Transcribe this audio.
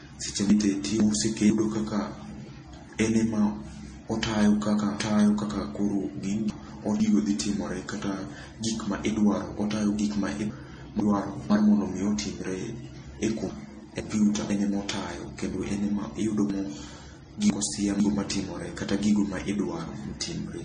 , seche moko osekete to iyudo kaka en ema otayo kaka otayo kaka koro gigo dhi timore gik ma idwaro, otayo gik ma idwaro mar mondo mi otimre e kompiuta, en ema otayo kendo en ema iyudo ka osiemo gigo matimore kata gigo ma idwaro notimre.